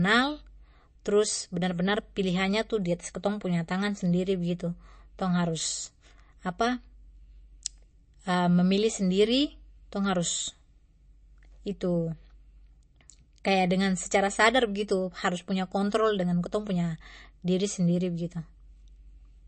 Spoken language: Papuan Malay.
mengenal trus benar benar pilihannya tuh diatas kitong pu tangan sendiri begitu tong harus apa memilih sendiri tong harus itu kaya dengan secara sadar begitu harus punya kontrol dengan kitong punya disri sendiri begitu